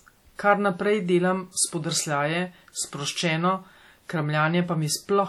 Kar naprej delam spodrsljaje, sproščeno kramljanje pa mi sploh